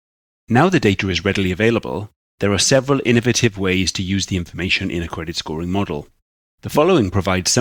Now the data is readily available, there are several innovative ways to use the information in a credit scoring model. The following provides some